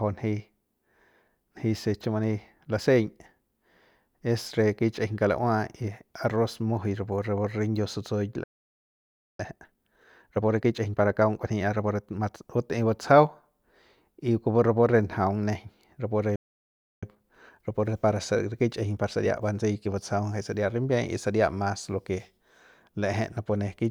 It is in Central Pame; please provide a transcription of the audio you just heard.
njiy njiy se chiu mani laseing es re kichꞌijiñ kalaua y arroz mujui rapu re rinyiu sutsuik lejei rapu re kichꞌijiñ para kaung kunjia rapu re matsu batꞌey batsajau y kupu rapu re njaung nejeiñ rapure rapure para se re kichꞌijiñ par saria bantsey ke batsajau jai saria rimbiay y saria mas lo ke lejep rapu ne